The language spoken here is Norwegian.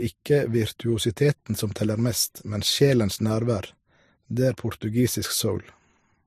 ikke virtuositeten som teller mest, men sjelens nærvær; det er portugisisk soul.